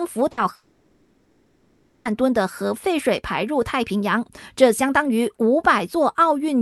福岛核万吨的核废水排入太平洋，这相当于五百座奥运